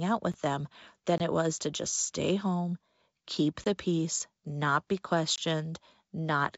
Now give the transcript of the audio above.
out with them than it was to just stay home, keep the peace, not be questioned, not